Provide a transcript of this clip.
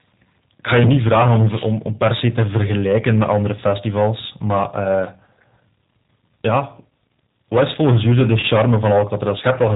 ik ga je niet vragen om, om, om per se te vergelijken met andere festivals, maar eh, ja, wat is volgens u zo de charme van Alcatraz? Je hebt al